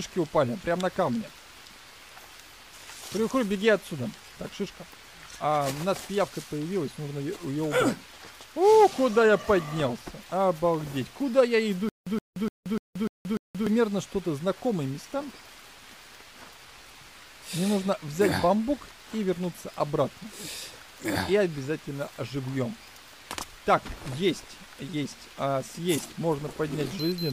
Шишки упали, прям на камне. Хрю-хрю, беги отсюда. Так, шишка. А, у нас пиявка появилась, нужно ее, ее убрать. О, куда я поднялся? Обалдеть. Куда я иду, примерно что-то знакомое места. Мне нужно взять бамбук и вернуться обратно. И обязательно оживьем. Так, есть есть. А съесть можно поднять жизненно.